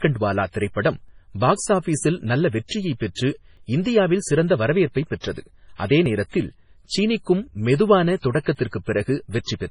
லோக்கண்ட்வாலா திரைப்படம் பாக்ஸ் ஆஃபிஸில் நல்ல வெற்றியைப் பெற்று இந்தியாவில் சிறந்த வரவேற்பைப் பெற்றது, அதே நேரத்தில் சீனி கும் மெதுவான தொடக்கத்திற்குப் பிறகு வெற்றி